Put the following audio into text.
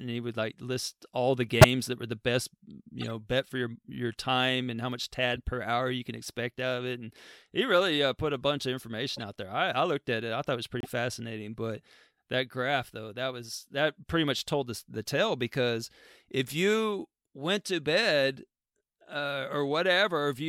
and he would like list all the games that were the best you know bet for your your time and how much tad per hour you can expect out of it and he really uh, put a bunch of information out there I, I looked at it i thought it was pretty fascinating but that graph though that was that pretty much told the, the tale because if you went to bed uh, or whatever if you